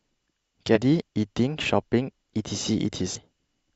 get ready eating shopping E T C E T C